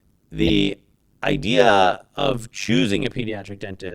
the idea of choosing a pediatric dentist